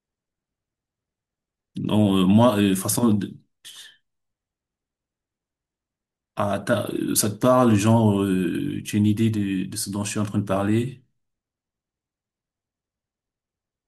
Non, euh, moi, euh, de toute façon, de- ah, t'as- euh, ça te parle, genre, euh, tu as une idée de, de ce dont je suis en train de parler?